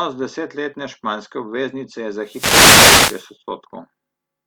desetletne španske obveznice je za hip presegel šest odstotkov.